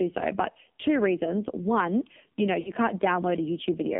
do so. But two reasons. One, you know, can't download a YouTube video,